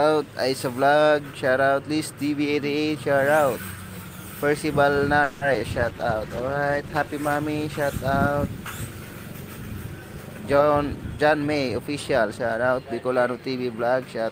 out. Isa Vlog, shout out. Liz TV88, shout out. Percival Nare, shout out. All right, Happy Mommy, shout out. John John May official shout out Bicolano TV vlog shout